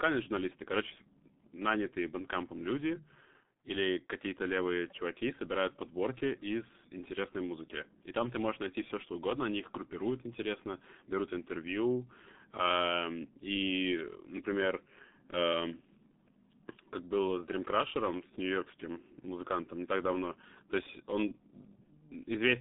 музыкальные журналисты, короче, нанятые бандкампом люди или какие-то левые чуваки собирают подборки из интересной музыки. И там ты можешь найти все, что угодно, они их группируют интересно, берут интервью. Э, и, например, э, как было с Дримкрашером, с нью-йоркским музыкантом не так давно, то есть он известен